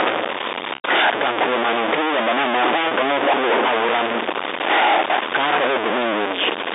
teb gan kro manag kini yamba mah boh ah gan kro ah wuram ka pagho ghimu jerih